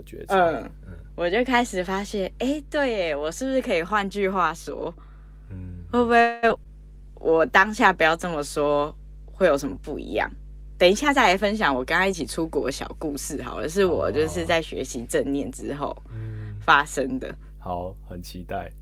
觉察，嗯嗯，我就开始发现，哎，对，我是不是可以换句话说，嗯，会不会我当下不要这么说，会有什么不一样？等一下再来分享我刚刚一起出国的小故事好了，是我就是在学习正念之后发生的。好，很期待。